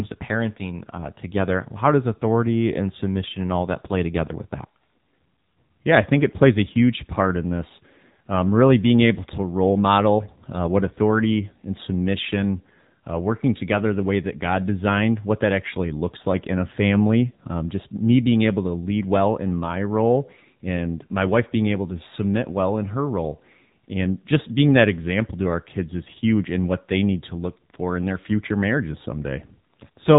to parenting uh, together. How does authority and submission and all that play together with that? Yeah, I think it plays a huge part in this. Um, really being able to role model uh, what authority and submission, uh, working together the way that God designed, what that actually looks like in a family. Um, just me being able to lead well in my role and my wife being able to submit well in her role and just being that example to our kids is huge in what they need to look for in their future marriages someday. So,